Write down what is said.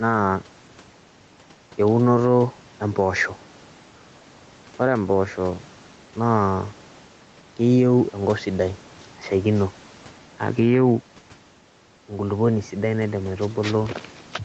naa eunoto empoosho. ore empoosho naa keyieu enkop sidai. nashaikino. naa keyieu enkulupuoni sidai naidim aitubulu